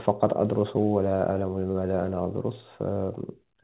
فقط أدرس ولا أعلم لماذا أنا أدرس فلو